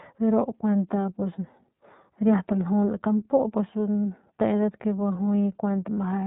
deru kuenta pues riat ljul kampu pus teeda gua jui